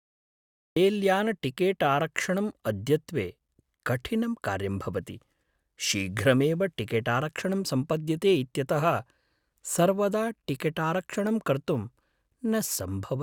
रैल्यानटिकेटारक्षणं अद्यत्वे कठिनं कार्यं भवति शीघ्रमेव टिकेटारक्षणं सम्पद्यते इत्यतः सर्वदा टिकेटारक्षणं कर्तुं न